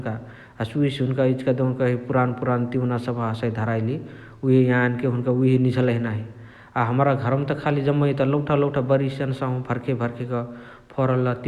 हुनुका । हसे उहेसे हुनुका देउनकही पुरान पुरान तिउना सबह हसइ धराइली उहे यानके हुनुका उहे निझलही नाही । अ हमरा घरवमा त खाली जम्मै त लउठा लउठ बरिसे एनसाहु भर्खे भर्खे क चराल